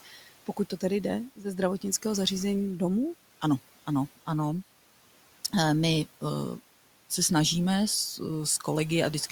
pokud to tedy jde, ze zdravotnického zařízení domů? Ano, ano, ano. Eh, my eh, se snažíme s, s kolegy a vždycky